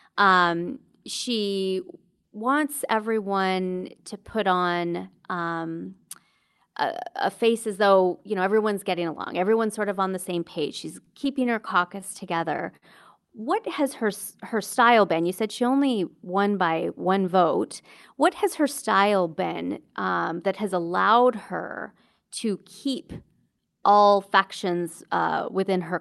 Um, she wants everyone to put on um, a, a, face as though you know everyone's getting along. Everyone's sort of on the same page. She's keeping her caucus together. What has her her style been? You said she only won by one vote. What has her style been um, that has allowed her? to keep all factions uh, within her